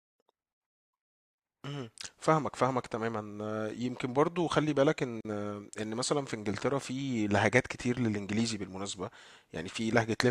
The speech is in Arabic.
اهم، فاهمك، فاهمك تمامًا. آه، يمكن برضه خلّي بالك إن آه، إن مثلًا في إنجلترا في لهجات كتير للإنجليزي بالمناسبة، يعني في لهجة